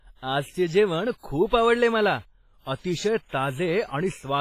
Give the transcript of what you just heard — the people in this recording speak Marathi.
आजचे जेवण खूप आवडले मला. अतिशय ताजे आणि